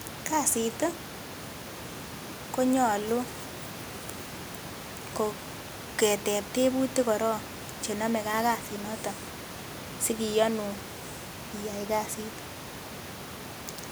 kasit ii konyolu keteb tebutik korong chenomekee ak kasinoton sikiyonun iyai kasit